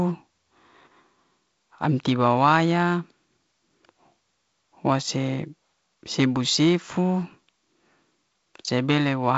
am tiba waya wa se sibu sifu sebele wa